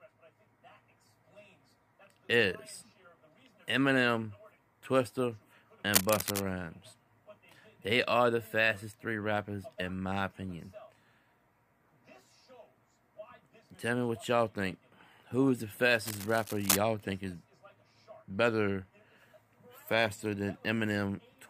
is Eminem, Twista, and Busta Rhymes. They are the fastest three rappers, in my opinion. Tell me what y'all think. Who is the fastest rapper y'all think is better, faster than Eminem,